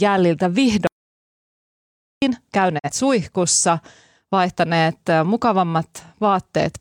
jäljiltä vihdoin käyneet suihkussa, vaihtaneet äh, mukavammat vaatteet